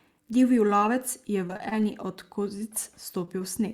Divji lovec je v eni od kozic stopil